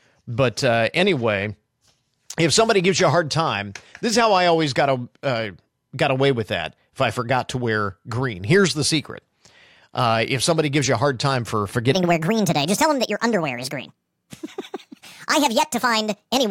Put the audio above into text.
But uh, anyway, if somebody gives you a hard time, this is how I always got, a, uh, got away with that if I forgot to wear green. Here's the secret. Uh, if somebody gives you a hard time for forgetting to wear green today, just tell them that your underwear is green. I have yet to find anyone